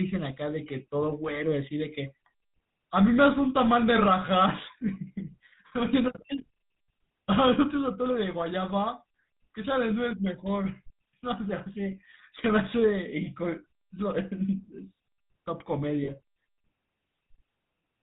Cristian acá de que todo güero, así de que A mí me hace un tamal de rajas. Oye, no, a no te atole de guayaba, que sea de nuez mejor. No se hace, se me hace ico- lo- es top comedia.